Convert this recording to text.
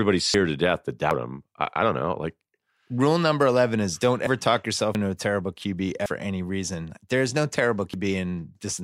everybody's scared to death to doubt them, I, I don't know. Like Rule number 11 is don't ever talk yourself into a terrible QB for any reason. There's no terrible QB in this